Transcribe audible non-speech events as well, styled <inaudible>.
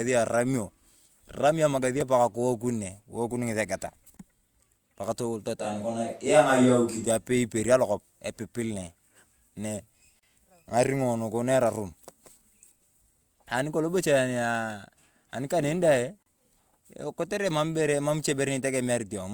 eramio, erami yong amakasia paakaa towakun ne ng’isegetaa. Pakaa <unintelligible> iyang’a yong awikit iperi anakop, epipil ne ng’aring’o nu na erratum. Anikolong bocha aah ani kaneni dee kotere emam ibere ichee itegemearit yong,